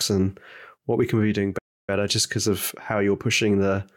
and what we can be doing better, just because of how you're pushing the